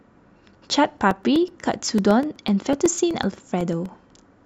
Chaat Papri Katsudon and Fettuccine Alfredo